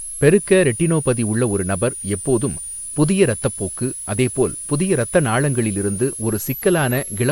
பெருக்க ரெட்டினோபதி உள்ள ஒரு நபர் எப்போதும் புதிய இரத்தப்போக்கு, அதே போல் புதிய இரத்த நாளங்களில் இருந்து ஒரு சிக்கலான